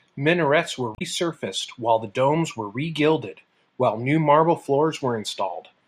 Minarets were resurfaced while the domes were re-gilded, while new marble floors were installed.